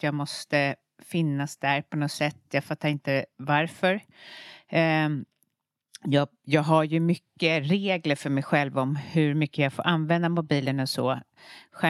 jag måste finnas där på något sätt. Jag fattar inte varför. Ehm, jag, jag har ju mycket regler för mig själv om hur mycket jag får använda mobilen och så.